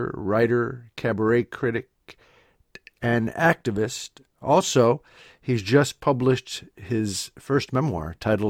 writer, cabaret critic, and activist. Also, he's just published his first memoir titled